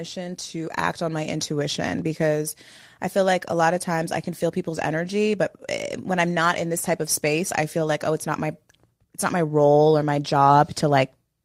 permission to act on my intuition because I feel like a lot of times I can feel people's energy, but eh, when I'm not in this type of space, I feel like oh, it's not my it's not my role or my job to like